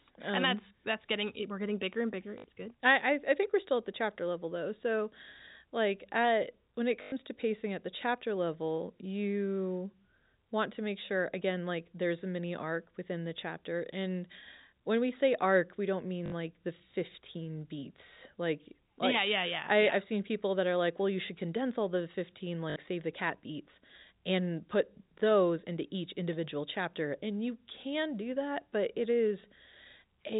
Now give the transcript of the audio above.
um, and that's that's getting we're getting bigger and bigger. It's good. I, I I think we're still at the chapter level though. So, like at when it comes to pacing at the chapter level, you want to make sure again like there's a mini arc within the chapter and when we say arc, we don't mean like the 15 beats. Like, like yeah, yeah, yeah. I, yeah. I've seen people that are like, well, you should condense all the 15, like save the cat beats and put those into each individual chapter. And you can do that, but it is